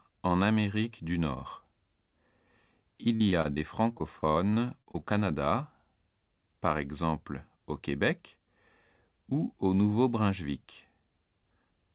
en Amérique du Nord. Il y a des francophones au Canada, par exemple au Québec, ou au Nouveau-Brunswick.